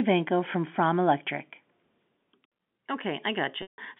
Ivanko from Fromm Electric. Okay, I gotcha.